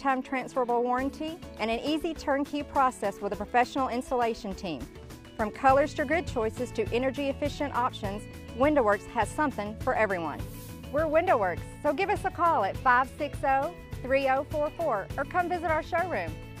transferable warranty, and an easy turnkey process with a professional installation team. From colors to grid choices to energy efficient options, Window Works has something for everyone. We're Window Works, so give us a call at 560-3044 or come visit our showroom,